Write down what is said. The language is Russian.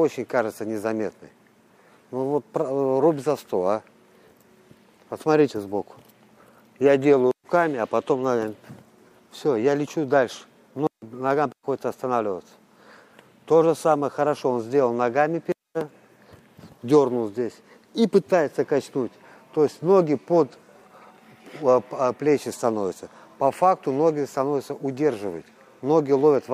очень кажется незаметной. Ну вот э, рубь за сто, а. Посмотрите сбоку. Я делаю руками, а потом наверное, Все, я лечу дальше. Ну, ногам приходится останавливаться. То же самое хорошо он сделал ногами первое, дернул здесь и пытается качнуть. То есть ноги под а, а, плечи становятся. По факту ноги становятся удерживать. Ноги ловят